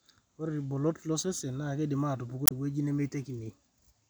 Ore irbolot losesen naa keidim aatupuku teweji nemeitekini